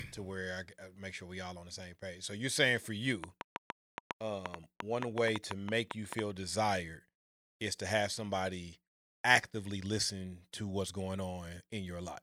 to where I, I make sure we all on the same page. So you're saying for you, um, one way to make you feel desired is to have somebody actively listen to what's going on in your life.